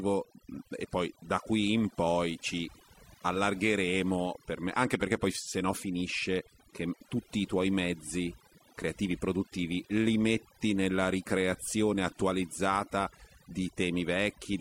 mm, e poi da qui in poi ci allargheremo, per me, anche perché poi se no finisce che tutti i tuoi mezzi creativi produttivi li metti nella ricreazione attualizzata di temi vecchi, di